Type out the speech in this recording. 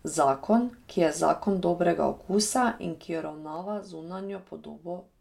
zakon, ki je zakon dobrega okusa in ki uravnava zunanjo podobo